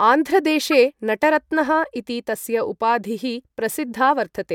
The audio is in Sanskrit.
आन्ध्रदेशे नटरत्नः इति तस्य उपाधिः प्रसिद्धा वर्तते ।